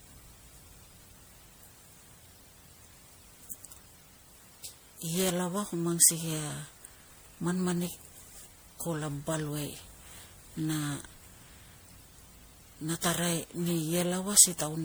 Ie lava ko mang sikei a manmanik ko laba luai, na nata arai ni ie lava si taun